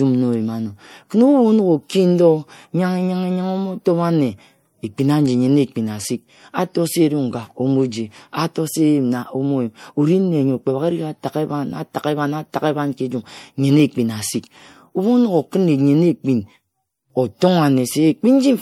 na ajima ano. Nong we onogho oki ndo nyanghe- nyanghe omatob anne, ekpin aji nyen ekpin azik. Ato se eru-nga, omoji. Ato se eyum nna, omo-yi Ori nne nyo kpe bhagering atak ebhan, atak ebhan ka ejum. nyen ekpik azik obhu onoghokim nyen ekpin otonghe anne se ekpin nji-nfa